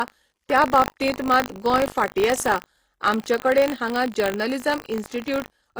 त्या बाबतींत मात गोंय फाटीं आसा आमचे कडेन हांगा जर्नलिजम इन्स्टिट्यूट